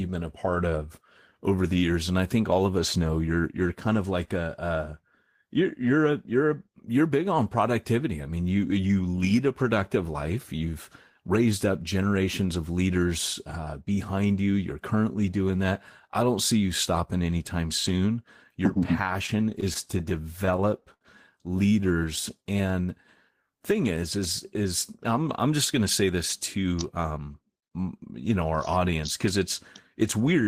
you've been a part of over the years, and I think all of us know you're you're kind of like a, a you're you're a you're a, you're big on productivity. I mean, you you lead a productive life. You've raised up generations of leaders uh, behind you. You're currently doing that. I don't see you stopping anytime soon. Your mm-hmm. passion is to develop leaders. And thing is, is, is I'm, I'm just going to say this to, um, you know, our audience because it's, it's weird